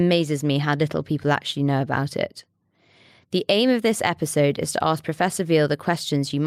amazes me how little people actually know about it. The aim of this episode is to ask Professor Veale the questions you